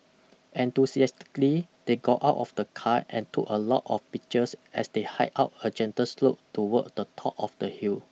enthusiastically they got out of the car and took a lot of pictures as they hiked up a gentle slope toward the top of the hill